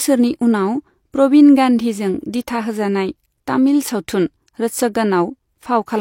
बोसोरनि उनाव प्रबिण गान्धीजों दिथा होजानाय तामिल सावथुन रच्चगनआव फाव